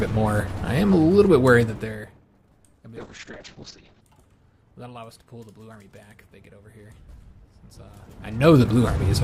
bit more. I am a little bit worried that they're going to be overstretched. We'll see. That'll allow us to pull the Blue Army back if they get over here. Since uh, I know the Blue Army is